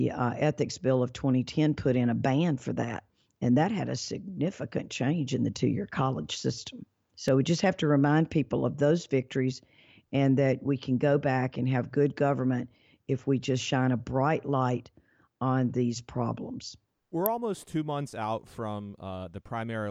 uh, ethics bill of 2010 put in a ban for that. And that had a significant change in the two year college system. So we just have to remind people of those victories and that we can go back and have good government if we just shine a bright light on these problems. We're almost two months out from uh, the primary